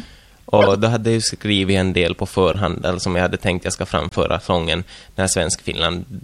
Och då hade jag ju skrivit en del på förhand, eller som jag hade tänkt jag ska framföra sången när Svensk-Finland